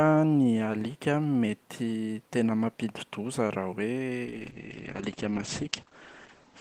ny alika mety tena mampidi-doza raha hoe alika masiaka